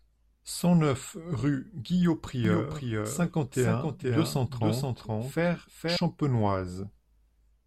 cent neuf rue Guyot Prieur, cinquante et un, deux cent trente, Fère-Champenoise